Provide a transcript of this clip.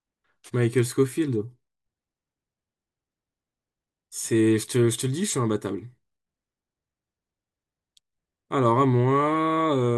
Michael Scofield. C'est, je te, je te le dis, je suis imbattable. Alors, à moi,